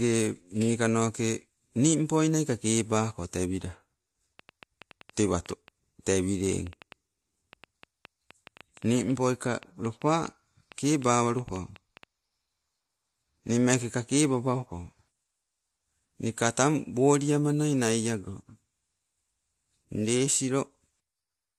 agee nikanoke, nimpoi nai ka kebako tee wila tewato tee wileng. Nimpoi ka lep kebawaluko, nimmeke ka kebabaluko, nika tang woli amanai nai ago. Nii lesilo